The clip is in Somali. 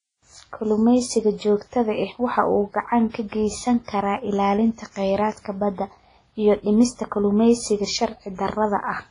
Kalluumeysiga joogtada ahi waxa uu gacan ka geysan karaa ilaalinta kheyraadka badda iyo dhimista kalluumeysiga sharci darrada ah.